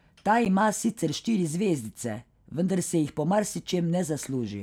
Ta ima sicer štiri zvezdice, vendar si jih po marsičem ne zasluži.